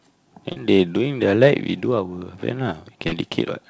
then they doing the light we do our fan lah can what